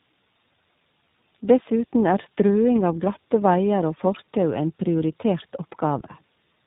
Dessuten er strøing av glatte veier og fortau en prioritert oppgave.